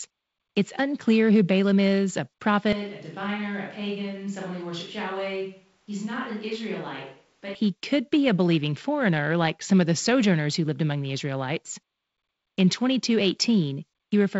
It's unclear who Balaam is a prophet, a diviner, a pagan, someone who worships Yahweh. He's not an Israelite, but he could be a believing foreigner like some of the sojourners who lived among the Israelites. In 2218, he refers